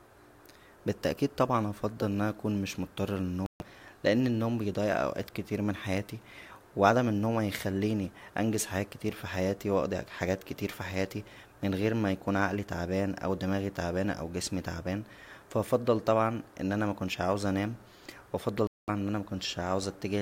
بالتاكيد طبعا هفضل ان انا اكون مش مضطر للنوم لان النوم بيضيع اوقات كتير من حياتى و عدم النوم هيخلينى انجز حاجات كتير فحياتى و اقضى حاجات كتير فحياتى من غير ما يكون عقلى تعبان او دماغى تعبانه او جسمى تعبان فا هفضل طبعا ان انا مكونش عاوز انام و افضل ان انا مكونش عاوز اتجه